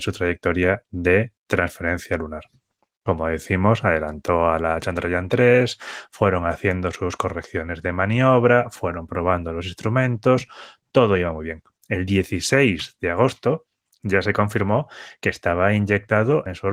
su trayectoria de transferencia lunar. Como decimos, adelantó a la Chandrayaan 3, fueron haciendo sus correcciones de maniobra, fueron probando los instrumentos, todo iba muy bien. El 16 de agosto ya se confirmó que estaba inyectado en su